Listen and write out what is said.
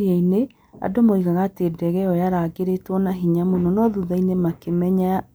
andũ moigaga atĩ ndege ĩyo yaringĩrĩtwo na hinya mũno no thutha-inĩ makĩmenya